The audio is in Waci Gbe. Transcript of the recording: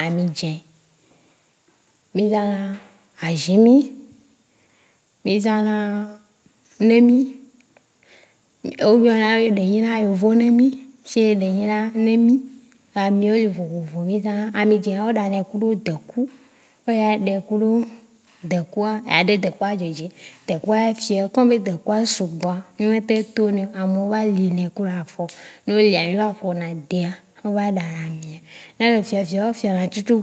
amidzɛ, mí zã na azĩmí, mí zã na nɛ mí, o yɔna eɖe nyina yovo nɛ mí, se ebe nyina nɛ mí. Ami wo le vovovo mí zã na. Amidzɛa o ɖanɛ kuɖo deku, ne oya ɖɛ kuɖo dekua, eya ɖe dekua dzo dzi, dekua ya fiɔ, comme be dekua sugbɔa mí ma te to nɛ, ameo v li nɛ kuɖo afɔ. No lia mí v po na dea o va ɖ na amia. Ne ele fiɔfiɔ o fiɔ na tutu